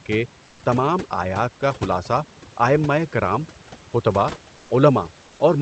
کے تمام آیات کا خلاصہ ائمہ کرام ،خطباء، علماء اور